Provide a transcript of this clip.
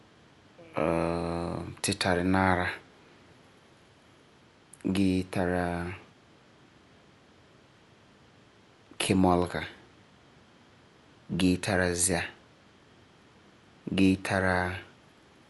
tu tari naara gee tara kemɔlega gee tara zɛ, gee tara